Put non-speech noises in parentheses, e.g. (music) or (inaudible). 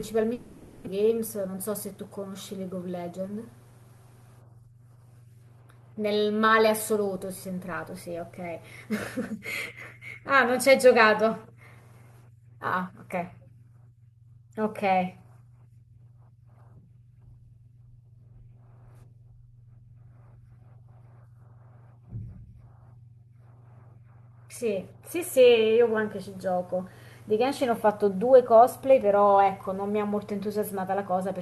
principalmente videogames. Non so se tu conosci League of Legends. Nel male assoluto si è entrato, sì, ok. (laughs) Ah, non ci hai giocato. Ah, ok. Ok. Sì, sì, sì, io anche ci gioco. Di Genshin ho fatto due cosplay, però ecco, non mi ha molto entusiasmata la cosa